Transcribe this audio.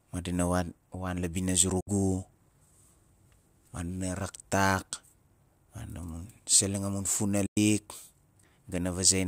madina wan- wan la bina zurugu madina raktak madi seleng amun funalik ga na vazei